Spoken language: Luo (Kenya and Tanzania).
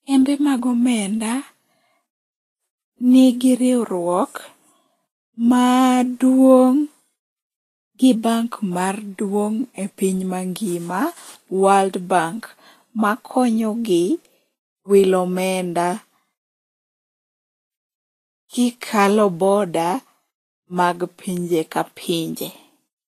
Kembe mag omenda nigi riwruok maduong' gi bank maduong' e piny mangima world bank makonyogi wilo omenda kikalo border mag pinje ka pinje.